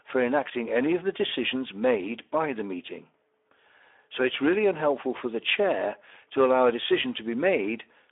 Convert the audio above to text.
for enacting any of the decisions made by the meeting. So, it's really unhelpful for the chair to allow a decision to be made